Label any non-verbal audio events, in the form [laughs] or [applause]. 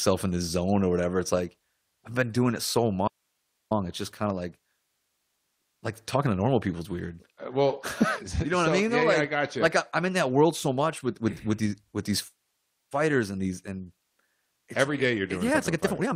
myself in the zone or whatever. It's like I've been doing it so much long. It's just kind of like like talking to normal people is weird. Uh, well, [laughs] [laughs] you know what so, I mean? Yeah, like, yeah, I got you. Like I, am in that world so much with with with these with these fighters and these and every day you're doing. Yeah, it's like a different. Fighters. Yeah, I'm